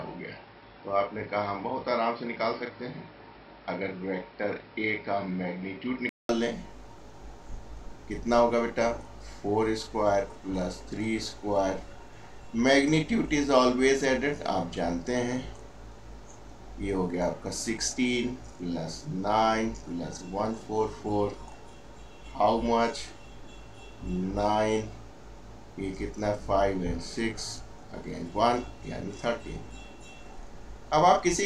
हो गया तो आपने कहा हम बहुत आराम से निकाल सकते हैं अगर वेक्टर ए का मैग्नीट्यूड निकाल लें कितना होगा बेटा four square plus three square magnitude is always added आप जानते हैं ये हो गया आपका 16 plus nine plus one four four how much nine ये कितना five and six again one यानी थर्टीन अब आप किसी